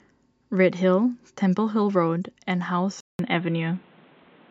Redhill Temple Hill Road and How Sun Avenue